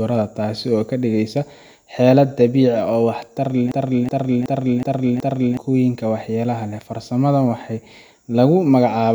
cudurrada, taasoo ka dhigaysa xeelad dabiici ah oo waxtar leh kiimikooyinka waxyeelada leh. Farsamadan waxaa lagu magacaabaa